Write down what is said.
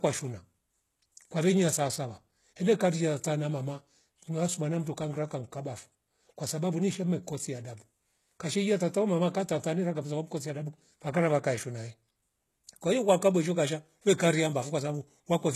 kwashuna kwevenyia sawasawa hive karia ata namama inuwa subanam ndumkangaraka kamkabafo kwasabu nishe mekosia adabu kashaiya tautau mama katatarila kavuma mkosia adabu vakara vakaishunai, kwahio kwakabwe zshoka zsha wekariamba vu kwasabu wakovi